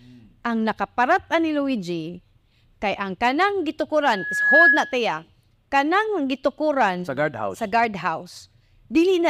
Mm. Ang nakaparat ni Luigi kay ang kanang gitukuran is hold na taya kanang gitukuran sa guardhouse. Sa guardhouse dili na